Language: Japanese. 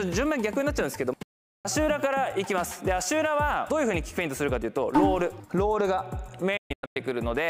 ょ、順番逆になっちゃうんですけど、じ足裏からいきます。で、足裏はどういう風にキックフェイントするかというと、ロール。ロールがメインになってくるの